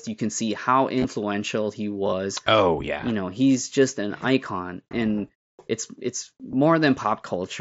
you can see how influential he was. Oh yeah, you know he's just an icon, and mm-hmm. it's it's more than pop culture